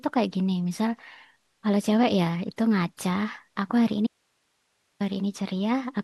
itu kayak gini. Misal kalau cewek ya itu ngaca, aku hari ini hari ini ceria, aku